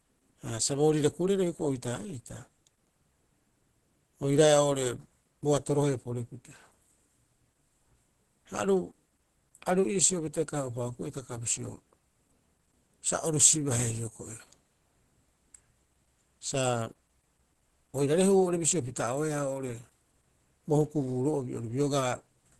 Ha sa boorire kurereu hioko'i oitaa'iita oiraae oo'ore boato roheo porepita. Ha aru, aru iisio betekaa'upa hukuiia hitaka bisio, sa oru sibahe hioko'i sa oirarehuu oo'ore bisio pita'oeaa oo'ore bo hukubuuro'obi biogaa